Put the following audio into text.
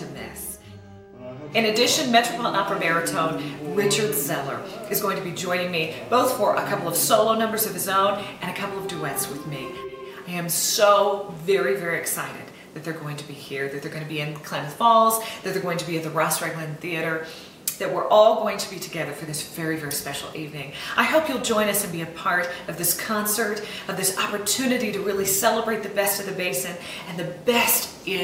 miss. In addition, Metropolitan Opera Baritone Richard Zeller is going to be joining me both for a couple of solo numbers of his own and a couple of duets with me. I am so very, very excited that they're going to be here, that they're going to be in Klamath Falls, that they're going to be at the Ross Ragland Theater, that we're all going to be together for this very, very special evening. I hope you'll join us and be a part of this concert, of this opportunity to really celebrate the best of the basin and the best in